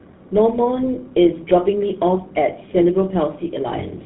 Normand is dropping me off at Cerebral Palsy Alliance